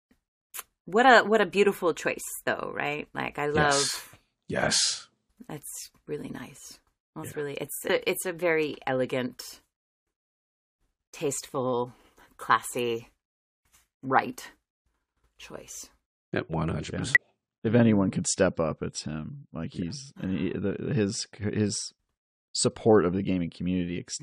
what a what a beautiful choice, though, right? Like I love. Yes. yes. That's really nice. Well, it's yeah. really it's a it's a very elegant, tasteful, classy, right choice. Yep, one hundred percent if anyone could step up, it's him. Like he's yeah. and he, the, his his support of the gaming community mm-hmm.